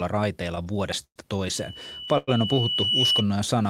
raiteilla vuodesta toiseen. Paljon on puhuttu uskonnon ja